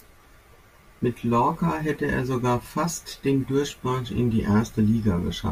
Mit Lorca hätte er sogar fast den Durchmarsch in die erste Liga geschafft.